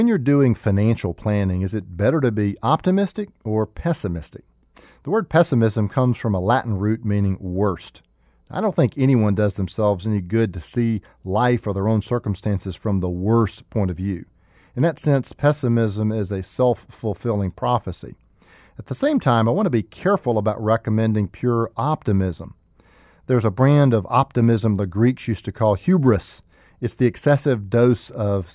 you're doing financial planning, is it better to be optimistic or pessimistic? The word pessimism comes from a Latin root meaning worst. I don't think anyone does themselves any good to see life or their own circumstances from the worst point of view. In that sense, pessimism is a self fulfilling prophecy. At the same time, I want to be careful about recommending pure optimism. There's a brand of optimism the Greeks used to call hubris it's the excessive dose of